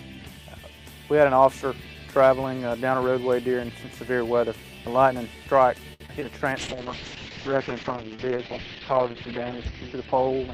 Uh, we had an officer traveling uh, down a roadway during some severe weather. A lightning strike hit a transformer directly in front of his vehicle, causing some damage to the pole